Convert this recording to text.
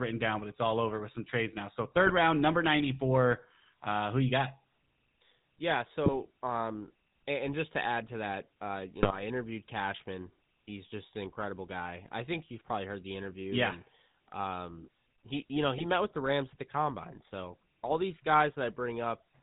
written down, but it's all over with some trades now. So third round, number ninety four. Uh, who you got? Yeah. So um, and just to add to that, uh, you know, I interviewed Cashman. He's just an incredible guy. I think you've probably heard the interview. Yeah. And, um, he you know he met with the Rams at the combine. So all these guys that I bring up